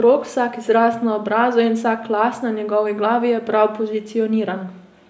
rok, vsak izraz na obrazu in vsak las na njegovi glavi je prav pozicioniran.